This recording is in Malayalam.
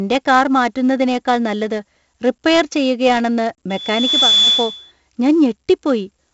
എന്‍റെ കാർ മാറ്റുന്നതിനേക്കാൾ നല്ലത് റിപ്പയർ ചെയ്യുകയാണെന്ന് മെക്കാനിക് പറഞ്ഞപ്പോ ഞാൻ ഞെട്ടിപ്പോയി.